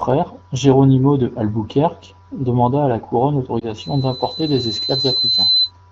beau-frère, Jerônimo de Albuquerque, demanda à la couronne l'autorisation d'importer des esclaves africains.